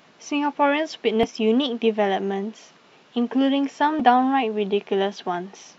Singaporeans witnessed unique developments including some downright ridiculous ones